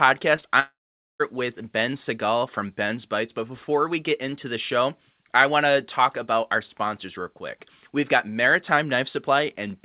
podcast. with Ben Seigal from Ben's Bites. But before we get into the show, I want to talk about our sponsors real quick. We've got Maritime Knife Supply and